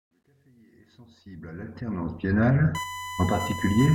Le caféier est sensible à l'alternance biennale, en particulier